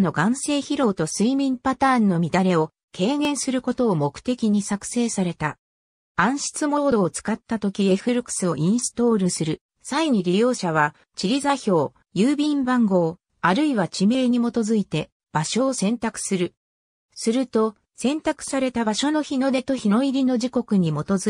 の眼性疲労と睡眠パターンの乱れを軽減することを目的に作成された。暗室モードを使った時エフルクスをインストールする際に利用者は地理座標、郵便番号、あるいは地名に基づいて場所を選択する。すると選択された場所の日の出と日の入りの時刻に基づ